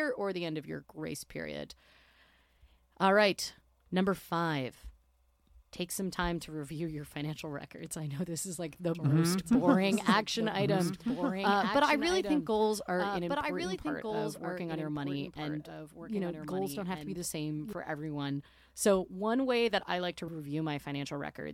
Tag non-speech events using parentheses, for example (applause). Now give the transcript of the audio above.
year or the end of your grace period. All right, number five take some time to review your financial records. I know this is like the mm-hmm. most mm-hmm. (laughs) boring action item. Uh, but I really think goals are an important part of working on your money. And, you know, goals don't have to be the same for everyone. So, one way that I like to review my financial records